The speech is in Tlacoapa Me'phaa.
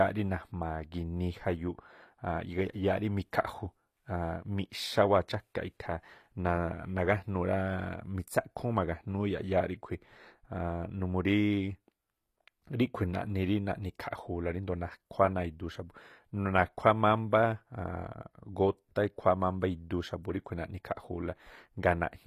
ri najmaa gi̱nii jaꞌyuuꞌ yaꞌyááꞌ rí mikhaꞌju a̱a̱n miꞌxá wáa̱ chákaꞌ ikhaa naaꞌ- nagájnuu- ráá, mitsákhúún ma̱ga̱jnúú yaꞌyááꞌ ríkhui̱ numuu rií ríꞌkhui̱ naꞌni rí naꞌni khaꞌju̱u̱la ríndoo̱ nakhuáá náa̱ iduu xa̱bu̱. Nakhuáá mámbá gótá ekhuáá mámbá iduu xa̱bu̱ ríꞌkhui̱ naꞌni khaju̱u̱la. Ngaa̱